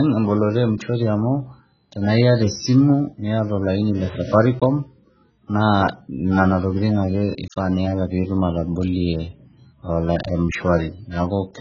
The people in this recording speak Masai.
emboloto e m-shwari amu tenaa iyata esimu niata olaini le safaricom ,naa nena tokitin ake ifaa niyata piitum atobolie m-shwari. Neeku